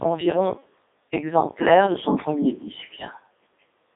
environ exemplaires de son premier disque.